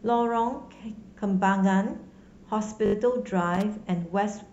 Lorong Kembangan Hospital Drive and Westwood